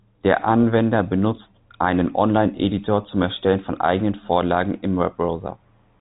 Der Anwender benutzt einen Online-Editor zum Erstellen von eigenen Vorlagen im Webbrowser.